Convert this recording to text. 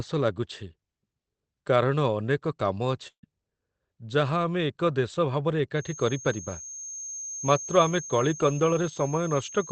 ଲାଗୁଛି, କାରଣ ଅନେକ କାମ ଅଛି, ଯାହା ଆମେ ଏକ ଦେଶ ଭାବରେ ଏକାଠି କରିପାରିବା, ମାତ୍ର ଆମେ କଳି କନ୍ଦଳରେ ସମୟ ନଷ୍ଟ କରୁଛୁ।